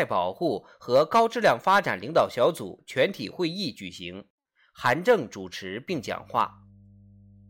保护和高质量发展领导小组全体会议举行，韩正主持并讲话。